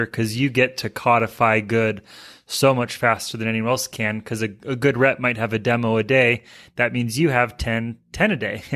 because you get to codify good so much faster than anyone else can because a, a, good rep might have a demo a day. That means you have 10, 10 a day.